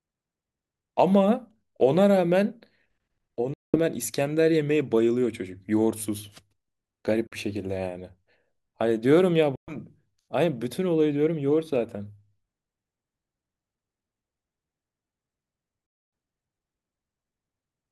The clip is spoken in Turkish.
Ama ona rağmen ona rağmen İskender yemeği bayılıyor çocuk. Yoğurtsuz. Garip bir şekilde yani. Hani diyorum ya bunun hani bütün olayı diyorum yoğurt zaten.